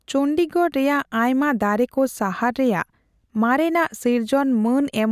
ᱪᱚᱱᱰᱤᱜᱚᱲ ᱨᱮᱭᱟᱜ ᱟᱭᱢᱟ ᱫᱟᱨᱮ ᱠᱚ ᱥᱟᱦᱟᱨ ᱨᱮᱭᱟᱜ ᱢᱟᱨᱮᱱᱟᱜ ᱥᱤᱨᱡᱚᱱ ᱢᱟᱹᱱ ᱮᱢ